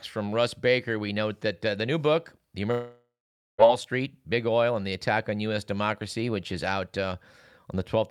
from Russ Baker, we note that uh, the new book, the Wall Street, big oil, and the attack on U.S. democracy, which is out uh, on the 12th